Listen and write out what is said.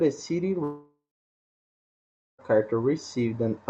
the CityRail Macarthur received an